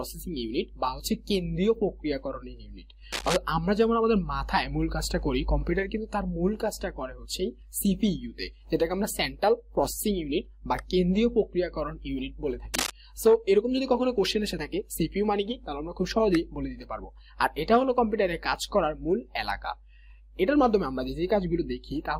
processing unit বা হচ্ছে কেন্দ্রীয় প্রক্রিয়াকরণের ইউনিট অর্থাৎ আমরা যেমন আমাদের মাথায় মূল কাজটা করি কম্পিউটার কিন্তু তার মূল কাজটা করে হচ্ছে সিপিইউতে যেটাকে আমরা সেন্ট্রাল প্রসেসিং ইউনিট বা কেন্দ্রীয় প্রক্রিয়াকরণ ইউনিট বলে থাকি সো এরকম যদি কখনো কোশ্চেন এসে থাকে সিপিইউ মানে কি তাহলে আমরা খুব সহজেই বলে দিতে পারবো আর এটা হলো কম্পিউটারে কাজ করার মূল এলাকা এটার মাধ্যমে আমরা যে যে কাজগুলো দেখি তা